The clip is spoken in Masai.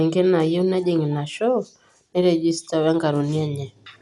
naanyiey nejing ina show neiregista wenkarikoni enye.